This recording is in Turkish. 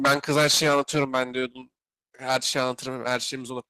ben kız her şeyi anlatıyorum ben diyordun her şeyi anlatırım her şeyimiz olur.